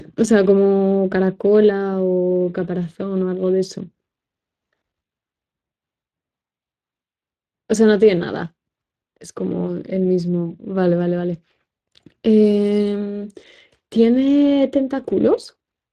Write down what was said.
o sea, como caracola o caparazón o algo de eso. O sea, no tiene nada. Es como el mismo. Vale, vale, vale. Em, ¿tiene tentáculos?